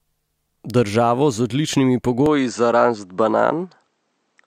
Državo z odličnimi pogoji za rast banan?